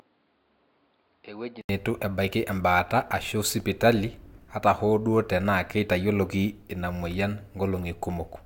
ewueji neitu ebaiki embaata aashu sipitali ata hoo duo tenaa keitayioloki ina mweyian nkolong'i kumok